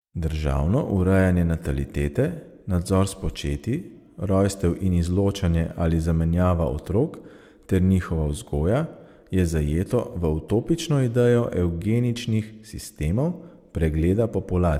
Državno urejanje natalitete, nadzor spočetij, rojstev in izločanje ali zamenjava otrok ter njihova vzgoja, je zajeto v utopično idejo evgeničnih sistemov pregleda populacije.